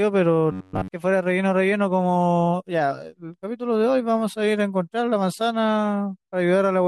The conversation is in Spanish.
pero no es que fuera relleno, relleno como, ya, el capítulo de hoy vamos a ir a encontrar la manzana para ayudar a la